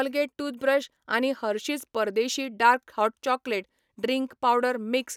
Colgate toothbrush आनी Hershey's परदेशी dark hot chocolate drink powder mix